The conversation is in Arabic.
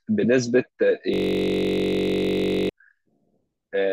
بنسبة آه،